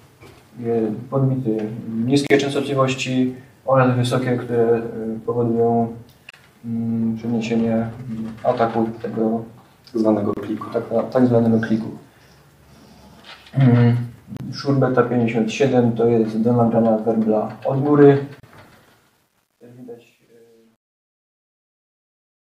E, podbity. Niskie częstotliwości oraz wysokie, które e, powodują mm, przeniesienie mm, ataku tego zwanego pliku. Tak, tak zwanego kliku. Shurbeta 57 to jest donagrana werbla od góry. Też widać e, odbite